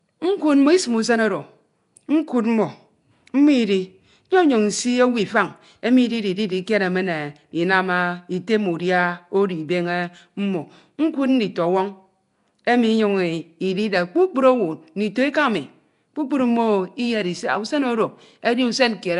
ñkud mmo, isim usen oro, nkud mmo, mmo idi, nyenyñ nsi owu ifañ emi idide iditem udia oro ibeñe mmo, nkud nditọnwọñ emi inyuñ idide kpukpru owu, ndito eka mi kpukpru mmo iyedi siak usen oro edi usen kied